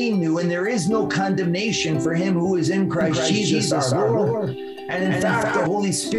me new, and there is no condemnation for him who is in Christ Jesus our Lord. And in fact, the Holy